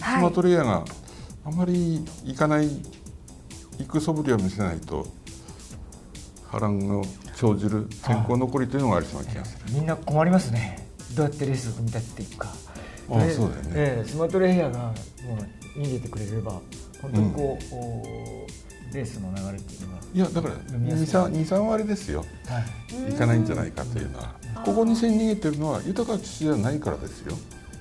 スマートレイヤーが、はいあまり行かない行くそぶりを見せないと波乱の生じる先行残りというのがありそうな気がする、みんな困りますねどうやってレースを組み立てていくかあそうだよね、えスマートレイヤーがもう逃げてくれれば本当にこう、うん、レースの流れっていうのはいやだから23割ですよ、はい、かないんじゃないかというのは、ここ2戦逃げてるのは豊か父じゃないからですよ